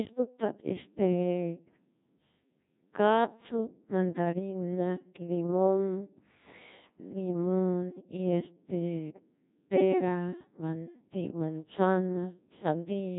ispäkpa't este katzu, mandarinas, limonh, limon, y este pera, man ti' manzana, sandilla,